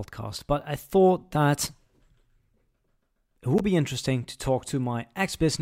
podcast, but I thought that it would be interesting to talk to my ex business